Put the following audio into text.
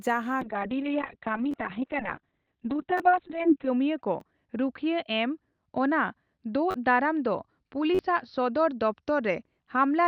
ᱡᱟᱦᱟᱸ ᱜᱟᱹᱰᱤ ᱨᱮᱭᱟᱜ ᱠᱟᱹᱢᱤ ᱛᱟᱦᱮᱸᱠᱟᱱᱟ ᱫᱩᱛᱟᱵᱟᱥ ᱨᱮᱱ ᱠᱟᱹᱢᱭᱟᱹ ᱠᱚ ᱨᱩᱠᱷᱤᱭᱟᱹ ᱮᱢ, ᱚᱱᱟ ᱫᱳᱜ ᱫᱟᱨᱟᱢ ᱫᱚ ᱯᱩᱞᱤᱥ ᱟᱜ ᱥᱚᱫᱚᱨ ᱫᱚᱯᱷᱛᱚᱨ ᱨᱮ ᱦᱟᱢᱞᱟ